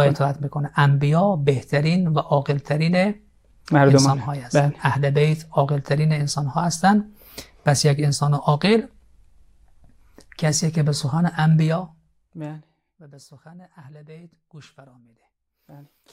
اطاعت میکنه انبیا بهترین و عاقل ترین مردم انسان های هستن بله. اهل بیت عاقل ترین انسان ها هستن پس یک انسان عاقل کسیه که به سخن انبیا بله. و به سخن اهل بیت گوش فرا میده بله.